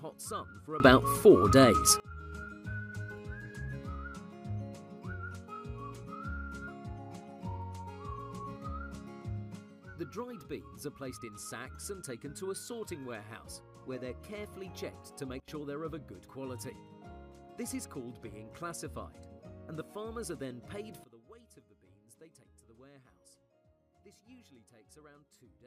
hot sun for about four days. The dried beans are placed in sacks and taken to a sorting warehouse, where they're carefully checked to make sure they're of a good quality. This is called being classified, and the farmers are then paid for the weight of the beans they take to the warehouse. This usually takes around two